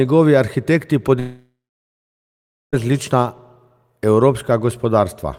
njegovi arhitekti pod različna evropska gospodarstva.